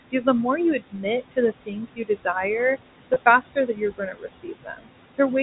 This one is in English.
Because the more you admit to the things you desire, the faster that you're going to receive them. They're